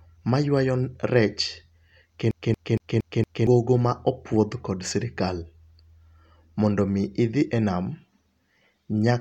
maywayo rech, kendo gogo ma opuodhi kod sirkal. mondo mi dhi e nam, nyaka